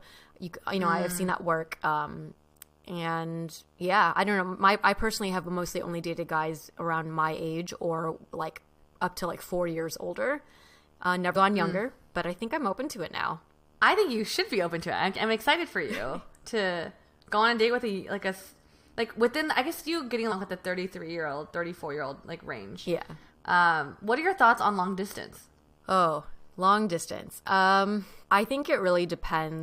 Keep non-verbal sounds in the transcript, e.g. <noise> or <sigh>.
you you know, mm. I have seen hmm. that work. Um, and yeah, I don't know. My I personally have mostly only dated guys around my age or like up to like four years older. Uh, never gone hmm. younger, mm. but I think I'm open to it now. I think you should be open to it. I'm, excited for you <laughs> to go on a date with a like a like within. I guess you getting along with the 33 year old, 34 year old like range. Yeah. Um, what are your thoughts on long distance? Oh, long distance. Um, I think it really depends